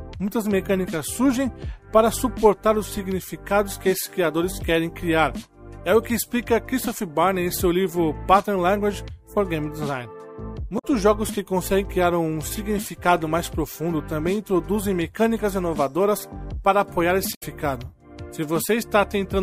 muitas mecânicas surgem para suportar os significados que esses criadores querem criar. É o que explica Christoph Barney em seu livro Pattern Language for Game Design. Muitos jogos que conseguem criar um significado mais profundo também introduzem mecânicas inovadoras para apoiar esse significado. Se você está tentando